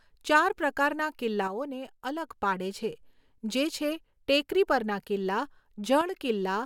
ચાર પ્રકારના કિલ્લાઓને અલગ પાડે છે, જે છે ટેકરી પરના કિલ્લા, જળ કિલ્લા,